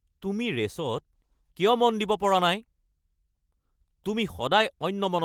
তুমি ৰে'চত কিয় মন দিব পৰা নাই? তুমি সদায় অন্যমনস্ক